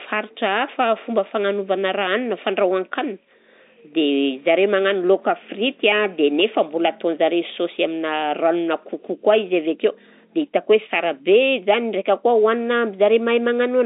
am'faritra hafa fomba fagnanovana raha hanina fandrahoan-kanina dia zareo magnano laoka frity a dia nefa mbola ataon'zareo saosy aminà ranonà coco izy avy akeo dia hitako hoe sara be zany ndraika koa hohanina amy zareo mahay magnano